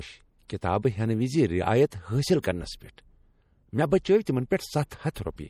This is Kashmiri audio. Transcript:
کتابہٕ ہینہٕ وز رعایت حٲصل کرنس پؠٹھ۔ مےٚ بچاوِ تمن پؠٹھ ستھ حتھ روپیہ۔